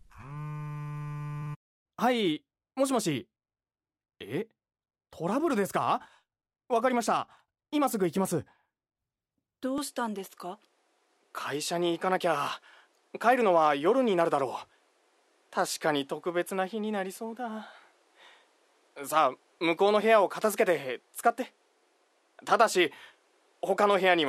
はいもしもしえトラブルですかわかりました今すぐ行きますどうしたんですか会社に行かなきゃ帰るのは夜になるだろう確かに特別な日になりそうださあ向こうの部屋を片付けて使ってただし他の部屋に